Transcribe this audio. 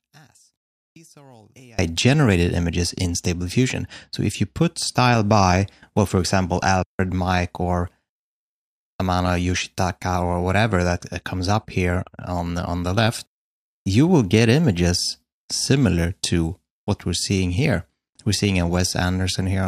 as. These are all AI generated images in Stable Diffusion. So if you put style by, well, for example, Alfred Mike or Amano Yoshitaka or whatever that uh, comes up here on the, on the left, you will get images similar to what we're seeing here. We're seeing a Wes Anderson here